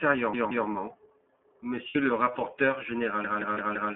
intérieurement, monsieur le rapporteur général